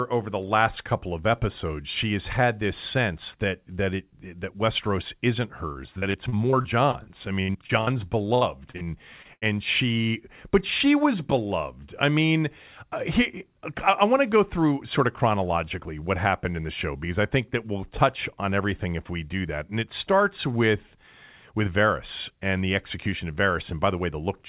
over the last couple of episodes, she has had this sense that that it that Westeros isn't hers, that it's more John's. I mean, John's beloved, and and she, but she was beloved. I mean, uh, he, I, I want to go through sort of chronologically what happened in the show because I think that we'll touch on everything if we do that, and it starts with with Varys and the execution of Varys, and by the way, the look